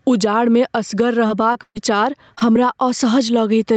उजाड़ मे असगर रहबाक विचार हमरा असहज लगैत